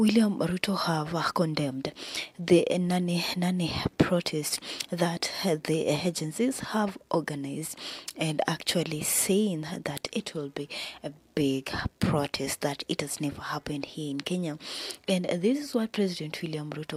William Ruto have condemned the Nane Nane protest that the Gen Zs have organized and actually saying that it will be a big protest that it has never happened here in Kenya. And this is what President William Ruto